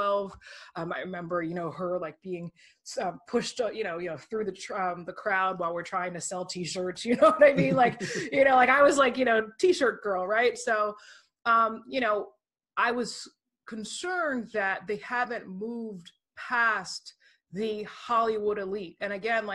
Um, I remember, you know, her like being um, uh, pushed, you know, you know, through the um, the crowd while we're trying to sell T-shirts. You know what I mean? Like, you know, like I was like, you know, T-shirt girl, right? So, um, you know, I was concerned that they haven't moved past the Hollywood elite. And again,